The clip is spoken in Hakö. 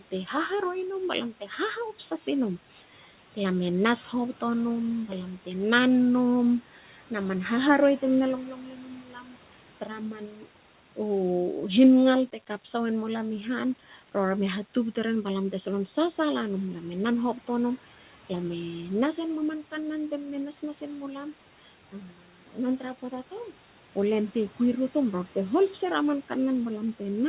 te haharuei num balam te hahou psa sinum. Lam e nas hobto num balam te nan num. na man haharuei temne long longle nmulam. traman hingal te ka psa wen mulam i han. rori me hatubte ren balam te solon sasala num. Lam e nan hobto num. lam e nas enma man kannan te mne nas- nas enmulam. Non tra pota tum. u len te kui- kuiri tum ror te hol psera man kannan balam te